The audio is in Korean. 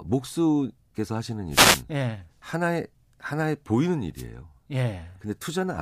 목수께서 하시는 일은 예. 하나의 하나의 보이는 일이에요. 예. 근데 투자는